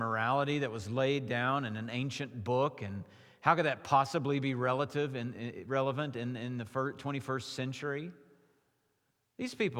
morality that was laid down in an ancient book. And how could that possibly be relative and eh, relevant in, in the 21st century? These people